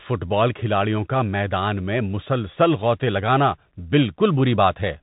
Fit بال کھلاڑیوں کا میدان میں مسلسل غوطے لگانا بالکل بری بات ہے۔